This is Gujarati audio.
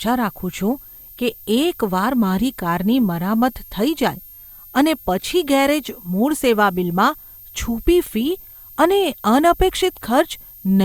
રાખું છું કે એકવાર મારી કારની મરામત થઈ જાય પછી ગેરેજ મૂળ સેવાબિલમાં છુપી ફી અને અનપેક્ષિત ખર્ચ